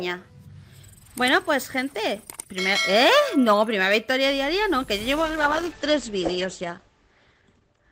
Bueno, pues gente. ¿Eh? No, primera victoria diaria no. Que yo llevo grabado tres vídeos ya.